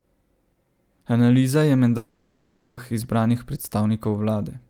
Analiza je menda izbranih predstavnikov vlade.